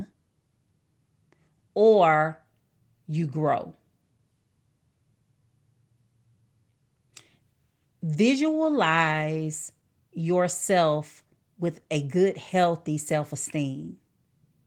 or you grow. Visualize yourself with a good, healthy self esteem,